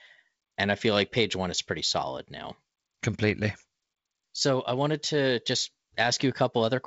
And I feel like page one is pretty solid now. Completely. So I wanted to just ask you a couple other